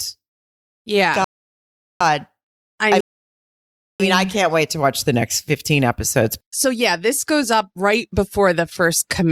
yeah. God, I mean, I mean, I can't wait to watch the next 15 episodes. So, yeah, this goes up right before the first